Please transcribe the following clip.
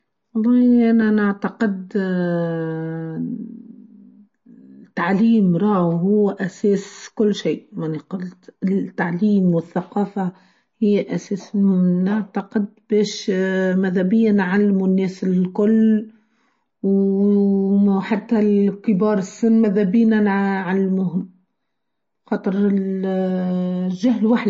و الله أنا أعتقد ااااااا التعليم راو هو أساس كل شئ ما أنا قلت التعليم و الثقافه هى أساس نعتقد بيش مذا بينا عن الناس الكل و حتى كبار السن ماذا بينا نعلموهم خاطر الللللل جهل